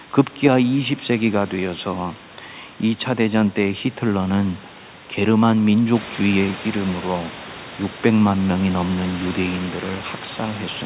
급기야 20세기가 되어서 2차 대전 때 히틀러는 게르만 민족주의의 이름으로 600만 명이 넘는 유대인들을 학살했습니다.